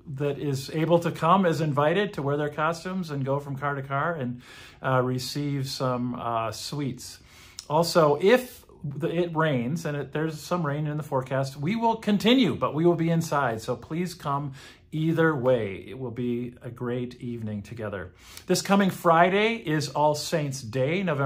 that is able to come is invited to wear their costumes and go from car to car and uh, receive some uh, sweets. Also, if the, it rains, and it, there's some rain in the forecast. We will continue, but we will be inside. So please come either way. It will be a great evening together. This coming Friday is All Saints' Day, November